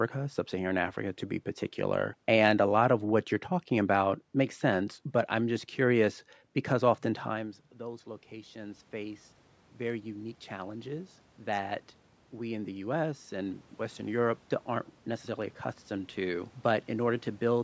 Africa, sub Saharan Africa to be particular. And a lot of what you're talking about makes sense, but I'm just curious because oftentimes those locations face very unique challenges that we in the US and Western Europe aren't necessarily accustomed to. But in order to build